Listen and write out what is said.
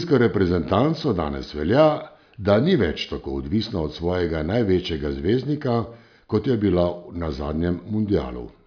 reprezentanco danes velja, da ni več tako odvisna od svojega največjega zvezdnika, kot je bila na zadnjem mundialu.